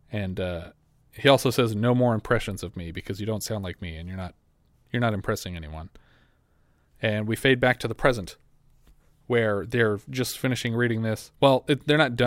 And uh, he also says, "No more impressions of me because you don't sound like me, and you're not you're not impressing anyone." And we fade back to the present, where they're just finishing reading this. Well, it, they're not done